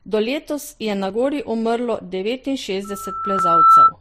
Do letos je na gori umrlo devetinšestdeset plezalcev.